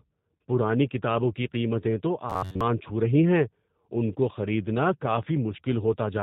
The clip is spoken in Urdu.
پرانی کتابوں کی قیمتیں تو آسمان چھو رہی ہیں۔ ان کو خریدنا کافی مشکل ہوتا جا